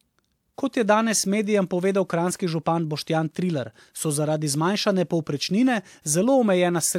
Kot je danes medijem povedal kranjski župan Boštjan Trilar, so zaradi zmanjšane povprečnine zelo omejena